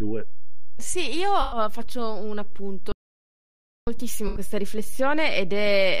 due. Sì, io eh, faccio un appunto moltissimo questa riflessione ed